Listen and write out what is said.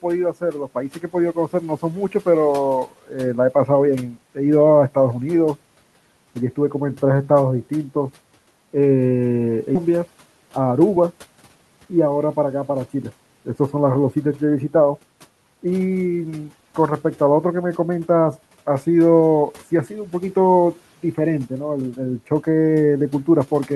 podido hacer, los países que he podido conocer, no son muchos, pero eh, la he pasado bien. He ido a Estados Unidos, allí estuve como en tres estados distintos. Eh, he Colombia, a Aruba y ahora para acá, para Chile. Esos son los, los sitios que yo he visitado. Y mm, con respecto al otro que me comentas, ha sido, sí ha sido un poquito diferente, ¿no? El, el choque de culturas, porque